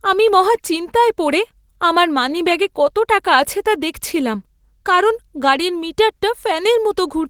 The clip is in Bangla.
আমি মহা চিন্তায় পড়ে আমার মানিব্যাগে কত টাকা আছে তা দেখছিলাম, কারণ গাড়ির মিটারটা ফ্যানের মতো